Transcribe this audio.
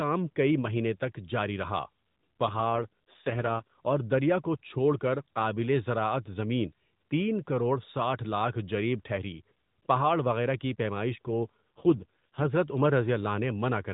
کام کئی مہینے تک جاری رہا، پہاڑ، صحرا اوردریا کو چھوڑ کر قابل زراعت زمین تین کروڑ ساٹھ لاکھ جریب ٹھہری پہاڑ وغیرہ کی پیمائش کو خود حضرت عمرؓ نے منع کر